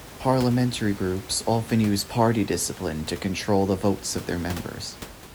Parliamentary groups often use party discipline to control the votes of their members.